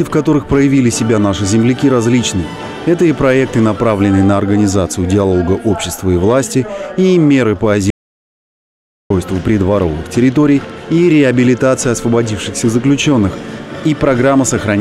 в которых проявили себя наши земляки, различны. Это и проекты, направленные на организацию диалога общества и власти, и меры по озеленению благоустройству придворовых территорий, и реабилитация освободившихся заключенных – и программа сохранения